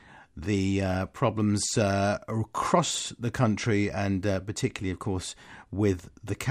the uh, problems uh, across the country and uh, particularly, of course, with the